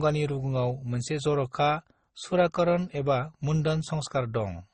गंगानि रुगुङाव, मोनसे जर'खा चूड़ाकरण एबा मुंडन संस्कार दं।